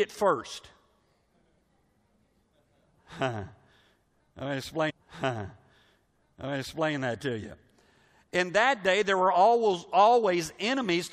it first. Let me explain that to you. In that day, there were always, always enemies